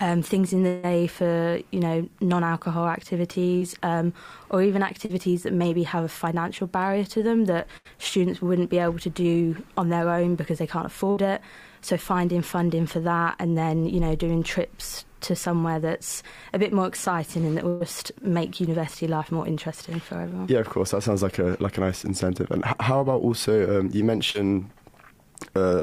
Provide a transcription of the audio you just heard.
um, things in the day for you know non-alcohol activities, um, or even activities that maybe have a financial barrier to them that students wouldn't be able to do on their own because they can't afford it. So finding funding for that, and then you know doing trips to somewhere that's a bit more exciting and that will just make university life more interesting for everyone. Yeah, of course, that sounds like a like a nice incentive. And how about also um, you mentioned uh,